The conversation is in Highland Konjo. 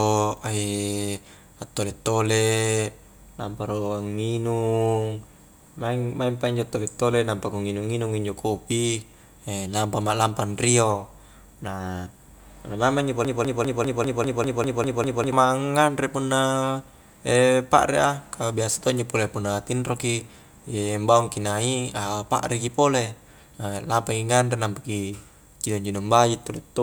rolo attole-tole, lampa rolo angnginung maing-maing pa injo tole-tole nampa ku nginung-nginung injo kopi nampa ma lampa anrio na punna maing ma pole ma nganre punna pakre a ka biasa to injo pole punna tinro ki mbaung ki naik a pakre ki pole lampaki nganre nampa ki cidong-cidong baji,